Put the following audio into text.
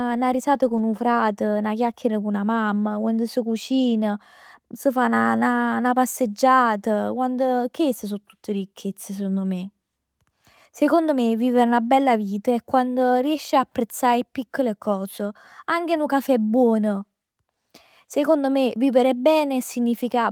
'na risata cu nu frat, 'na chiacchiera cu 'na mamma. Quann s' cucin, s' fa 'na passeggiat, quando chest so tutte ricchezz secondo me. Secondo me vivere 'na bella vita è quann riesci a apprezzà 'e piccole cos. Anche nu cafè buon. Secondo me vivere bene significa